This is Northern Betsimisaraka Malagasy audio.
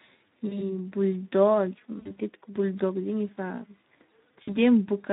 de bull dog matetika bull dog zegny ef tsy de miboaka